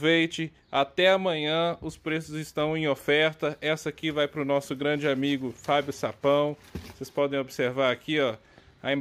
Aproveite, até amanhã os preços estão em oferta. Essa aqui vai para o nosso grande amigo Fábio Sapão. Vocês podem observar aqui ó, a